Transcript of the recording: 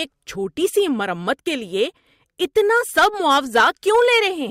چھوٹی سی مرمت کے لیے اتنا سب معاوضہ کیوں لے رہے